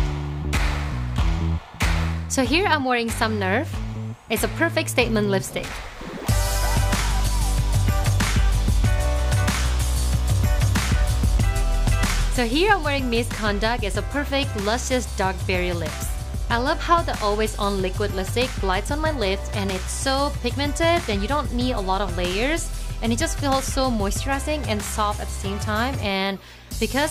So here I'm wearing some Nerve. It's a perfect statement lipstick. So here I'm wearing Misconduct as a perfect luscious dark berry lips. I love how the always on liquid lipstick glides on my lips and it's so pigmented and you don't need a lot of layers and it just feels so moisturizing and soft at the same time and because